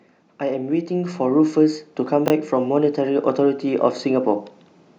I Am waiting For Ruffus to Come Back from Monetary Authority of Singapore